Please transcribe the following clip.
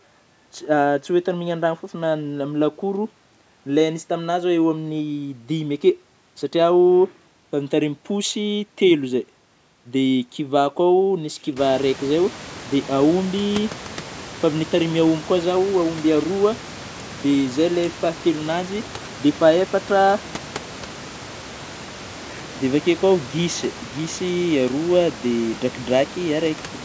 tsy oe tarmingna an-dragno fô fa na amin'ny lakoro, le nisy taminahy zao eo amin'ny dimy akeo; satriao efa ntareigny posy telo zey, dia kiva koa nisy kiva raiky zay, dia aomby efa avy nitaregniny omby koa zaho omby roa dia zay ilay fahatelo ananjy, de fahefatra de avy akeo koa gisa gisa roa, dia drakidraky araiky, de